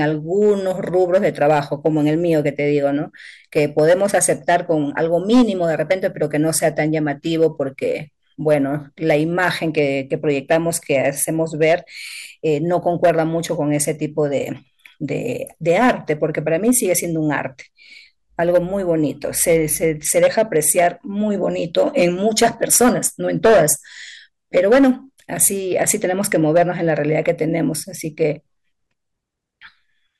algunos rubros de trabajo, como en el mío que te digo, ¿no? que podemos aceptar con algo mínimo de repente, pero que no sea tan llamativo porque, bueno, la imagen que, que proyectamos, que hacemos ver, eh, no concuerda mucho con ese tipo de, de, de arte, porque para mí sigue siendo un arte, algo muy bonito, se, se, se deja apreciar muy bonito en muchas personas, no en todas, pero bueno, así, así tenemos que movernos en la realidad que tenemos, así que,